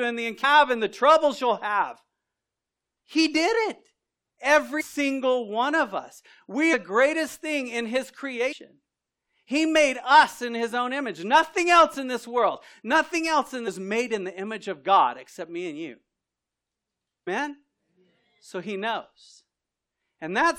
and the encounters have and the troubles you'll have. He did it. Every single one of us. We greatest thing in His creation. He made us in His own image. Nothing else in this world, nothing else in was made in the image of God except me and you. Amen? so he knows. And that's